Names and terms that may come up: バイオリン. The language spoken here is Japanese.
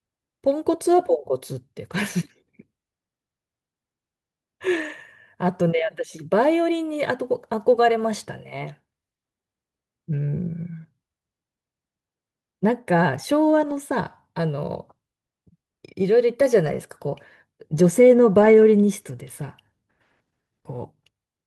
ポンコツはポンコツって感じ。あとね、私、バイオリンにあとこ憧れましたね。うん。なんか、昭和のさ、あの、いろいろ言ったじゃないですか、こう、女性のバイオリニストでさ、こ